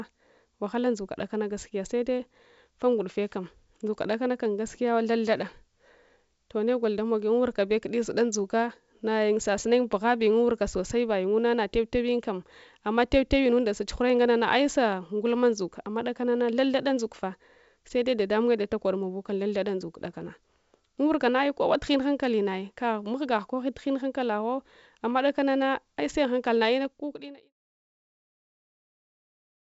wahala ndzuk kudakansfah gaskiya sede fa ngudufekam ndzulka dakanakan gaskiya thad thada toh negol da mogi unwurka bekudi suda ndzuka nayayun sasuni bughabiyun unwurka sosai vayunguna natew tewuyun kam amma tew tewvnunda satsug hurayun nganana ai'sa ngulma ndzuka amma dakanana thad thada ndzuka sede dadamungye datu kodm bukam thad thada ndzuk kudakana unwurkana kowa tughin hankalin ai’ kaghlra mangah kotughin hankalagho amma dakanana ai’ se unghankal kukuda ina inadamaghga kudi senagu dzomun dzomuka mbadun